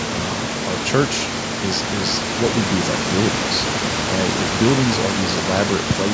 uh, our church is is what we do with our buildings, right? If buildings are these elaborate places